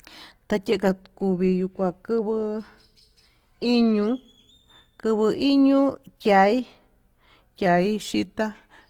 tayeka kuvii yuu ka'a kovo iño kovu iño, chiaí chiaí xhitá